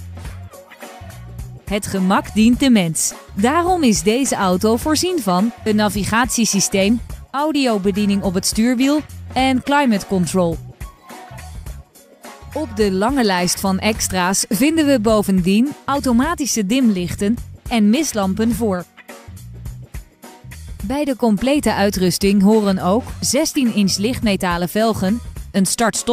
Het gemak dient de mens. Daarom is deze auto voorzien van een navigatiesysteem, audiobediening op het stuurwiel en climate control. Op de lange lijst van extra's vinden we bovendien automatische dimlichten en mistlampen voor. Bij de complete uitrusting horen ook 16-inch lichtmetalen velgen, een start-stop